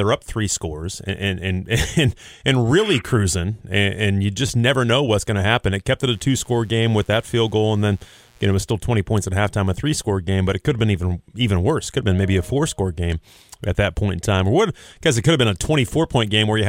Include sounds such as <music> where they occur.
they're up three scores and and and <laughs> and, really cruising. And, and you just never know what's going to happen. It kept it a two score game with that field goal, and then you it was still 20 points at halftime, a three score game, but it could have been even even worse. Could have been maybe a four score game at that point in time. Or Because it could have been a 24 point game where you